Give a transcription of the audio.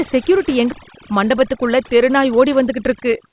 Security எங்க மண்டபத்துக்குள்ள தெரு நாய் ஓடி வந்துக்கிட்டு இருக்கு.